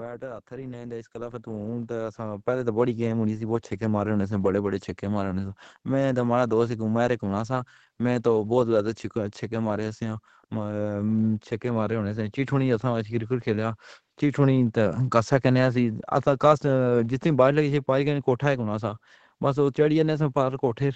بیٹا تھا ہی نہیں آئندا اس کا۔ الفاظ پہلے تو بڑی گیم ہونی چاہیے، بہت چھکے مارے ہونے سے، بڑے بڑے چھکے مارے ہونے سے۔ میں تو مالا دو تھے کو، میری کو نا تھا۔ میں تو بہت زیادہ چھکے مارے جیسے، چھکے مارے ہونے سے جی۔ تھوڑی آسان کرکٹ کھیلا جی، تھوڑی تو کچھ کہتے تھے۔ جس نے بارش لگی تھی، پانی کا کوٹہ کناں تھا، بس چڑھ گئے تھے پار کوٹے۔